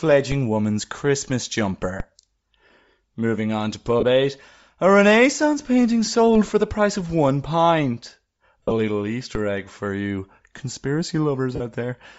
fledging woman's Christmas jumper. Moving on to Pub 8, a Renaissance painting sold for the price of one pint. A little Easter egg for you conspiracy lovers out there.